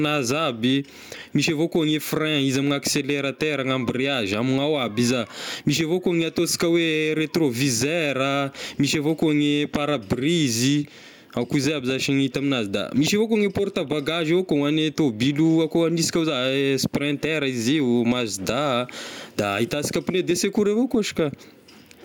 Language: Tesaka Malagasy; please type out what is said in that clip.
aminazy aby i, misy avao koa gne frein izy ame ny accelerateur, ny embrayage amigny ao aby iza, misy avao koa ny ataonsika hoe retroviseur ah, misy avao koa gne parabrise, ao koa zay aby zashy ny hita amignazy, da misy avao koa gne porte bagagge io ko ny agny tôbilo ako igno koa za, ny sprinter izy io, mazda, da ahitansika pneu de secours avao koa izy ka.